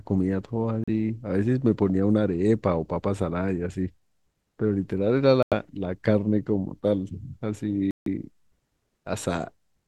comía toda así. A veces me ponía una arepa o papa salada y así. Pero literal era la, la carne como tal, así asada.